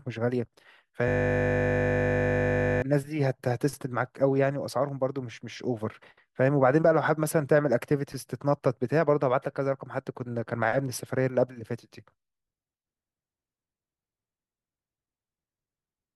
مش غاليه فاهم الناس دي هت هتسند معاك قوي يعني واسعارهم برضو مش مش اوفر فاهم وبعدين بقى لو حابب مثلا تعمل اكتيفيتيز تتنطط بتاع برضه هبعت لك كذا رقم حد كنا كان معايا من السفريه اللي قبل اللي فاتت دي